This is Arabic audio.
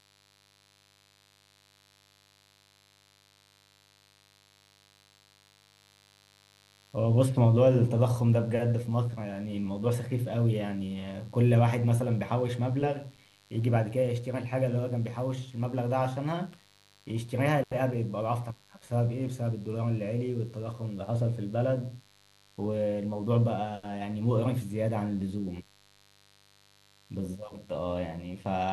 هو بص موضوع التضخم ده بجد في مصر يعني الموضوع سخيف قوي يعني كل واحد مثلا بيحوش مبلغ يجي بعد كده يشتري الحاجه اللي هو كان بيحوش المبلغ ده عشانها يشتريها يلاقيها بقت بأضعاف ثمنها بسبب ايه بسبب الدولار اللي عالي والتضخم اللي حصل في البلد والموضوع بقى يعني مقرف زياده عن اللزوم بالظبط اه يعني